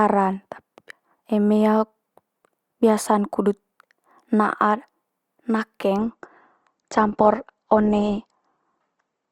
cara'n biasa'n kudut na'a nakeng campor one